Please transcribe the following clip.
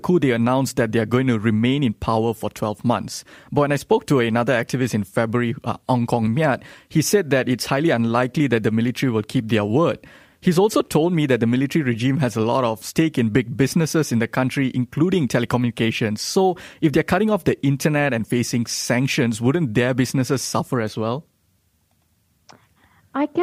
coup, they announced that they are going to remain in power for 12 months. But when I spoke to another activist in February, uh, Ong Kong Miat, he said that it's highly unlikely that the military will keep their word. He's also told me that the military regime has a lot of stake in big businesses in the country, including telecommunications. So if they're cutting off the internet and facing sanctions, wouldn't their businesses suffer as well? I